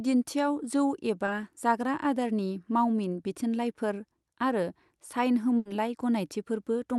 बिदिन्थियाव जौ एबा जाग्रा आदारनि मावमिन बिथिनलाइफोर आरो साइन होमोनलाइ गनायथिफोरबो